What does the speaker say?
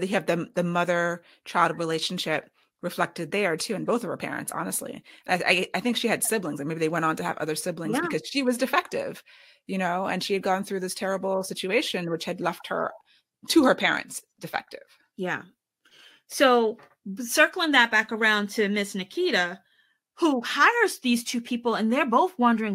they have the the mother child relationship reflected there too in both of her parents honestly I, I, I think she had siblings and maybe they went on to have other siblings yeah. because she was defective you know and she had gone through this terrible situation which had left her to her parents defective yeah so circling that back around to miss nikita who hires these two people and they're both wondering